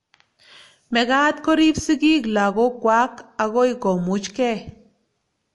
mekat koriib sigiik lagok kwak agoi komuch gei